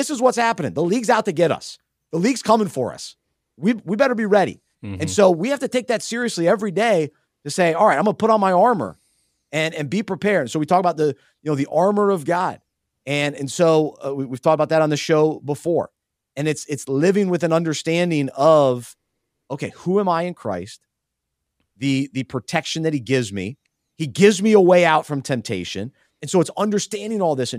this is what's happening. The league's out to get us. The league's coming for us. We we better be ready. Mm-hmm. And so we have to take that seriously every day to say, all right, I'm gonna put on my armor and and be prepared. So we talk about the you know the armor of God, and and so uh, we, we've talked about that on the show before, and it's it's living with an understanding of, okay, who am I in Christ, the the protection that He gives me, He gives me a way out from temptation, and so it's understanding all this